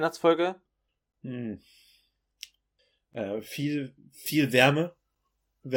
Weihnachtsfolge? Hm. Äh, viel, viel Wärme werden